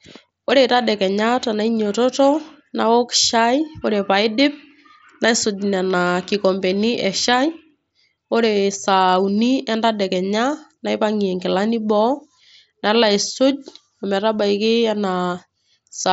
ore tedekenya tenainyitoto, naok shai ore pee aidip, naisuj nena kikompeni eshai, ore saauni entedekenya, naipangie nkilani boo nalo aisuj, ometabaiki anaa saa